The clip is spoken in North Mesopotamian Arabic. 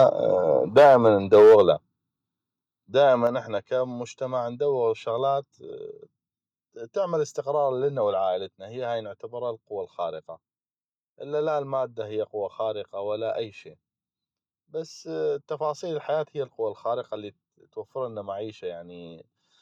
دائما ندوغله دائما احنا كمجتمع ندوغ الشغلات تعمل استقرار اللنا ولعائلتنا هي هاي نعتبره القوة الخارقة الا لا المادة هي القوة الخارقة ولا أي شي بس تفاصيل الحياة هي القوة الخارقة اللي توفرلنا معيشة